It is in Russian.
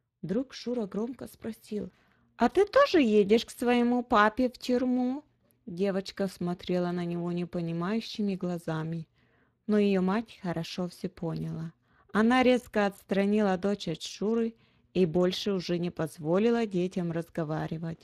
Друг Шура громко спросил, «А ты тоже едешь к своему папе в тюрьму?» Девочка смотрела на него непонимающими глазами, но ее мать хорошо все поняла. Она резко отстранила дочь от Шуры и больше уже не позволила детям разговаривать.